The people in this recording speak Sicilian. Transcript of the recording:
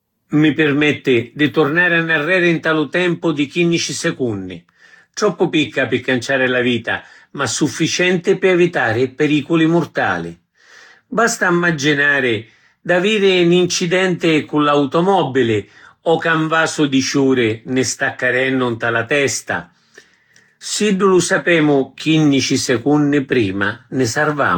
Mi pirmetti di turnari annarreri nta lu tempu di quinnici secunni. Troppu picca pi canciari la vita, ma sufficienti pi evitari piriculi murtali. Basta immaginari d’aviri ‘n incidenti cu l’automobili o ca ‘n vasu di ciuri ni sta carennu nta la testa. Siddu lu sapemu quinnici secunni prima, ni salvamu.